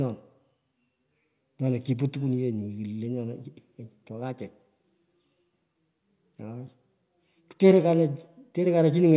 chena kipu tukwon yee nyu lenyona cho ghaachach, aii terei, terei karachinin